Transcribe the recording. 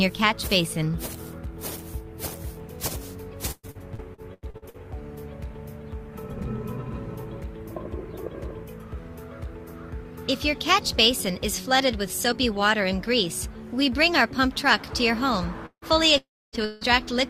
your catch basin. If your catch basin is flooded with soapy water and grease, we bring our pump truck to your home, fully to extract